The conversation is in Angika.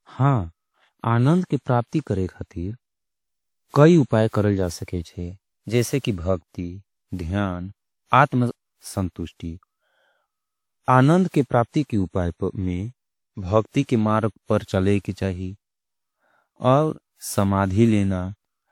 हाँ, आनन्द के प्राप्ती करे खतीर कई उपाय करल जा सके जैसे की भगती, ध्यान, आत्मसंतुष्टी। आनन्द के प्राप्ती की उपाय में भगती की मारग पर चले की चाही। और समाधी लेना,